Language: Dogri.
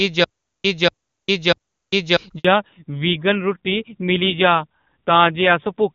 गी जां वीगन रुट्टी मिली जाऽ तां जे अस